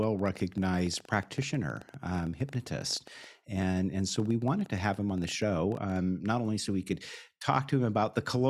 well recognized practitioner, um, hypnotist. And, and so we wanted to have him on the show, um, not only so we could talk to him about the